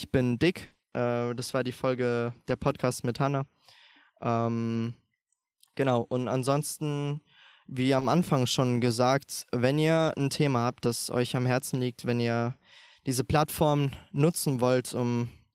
bin Dick. Äh, das war die Folge der Podcast mit Hanna. Ähm, genau. Und ansonsten, wie am Anfang schon gesagt, wenn ihr ein Thema habt, das euch am Herzen liegt, wenn ihr diese Plattform nutzen wollt, um,